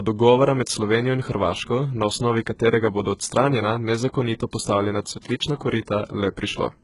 dogovora med Slovenijo in Hrvaško, na osnovi katerega bodo odstranjena nezakonito postavljena cvetlična korita, le prišlo.